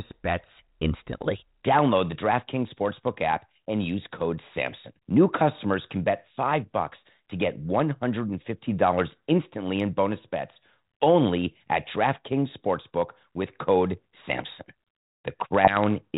bets instantly. Download the DraftKings Sportsbook app and use code SAMSON. New customers can bet 5 bucks to get $150 instantly in bonus bets only at DraftKings Sportsbook with code SAMSON. The crown